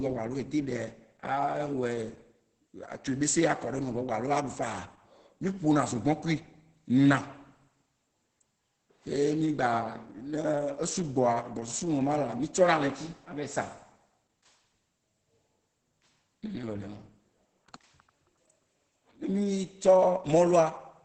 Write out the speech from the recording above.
gbagbalo, ete ɖae a wɔɛ- atu yebese akɔ ɖe eme gbagbalo aɖu fã. Mí ƒo na zogbɔn kui nuna. Eye mí gba- ne esu gbɔa, gbɔ susu normal aa, mí tsɔ na le eŋutsi avayi sa. ne mí tsɔ mɔlua